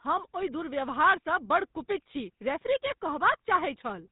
हम ओहि दुर्व्यवहारसँ बड्ड कुपित छी! रेफरीकेँ कहबाक चाहै छल।